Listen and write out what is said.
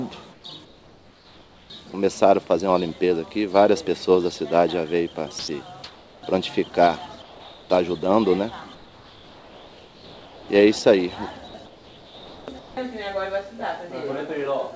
Começaram a fazer uma limpeza aqui, várias pessoas da cidade já veio para se prontificar, está ajudando, né? E é isso aí.